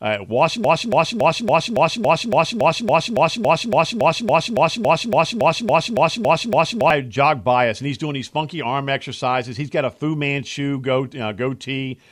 Uh, Washington guy jog by us, and he's doing these funky arm exercises. He's got a Fu Manchu go, uh, goatee